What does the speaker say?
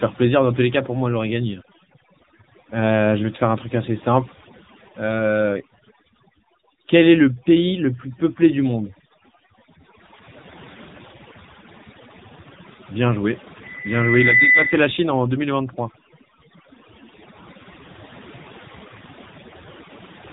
faire plaisir. Dans tous les cas, pour moi, j'aurais gagné. hein. Euh, je vais te faire un truc assez simple. Euh, quel est le pays le plus peuplé du monde? Bien joué. Bien joué. Il a dépassé la Chine en 2023.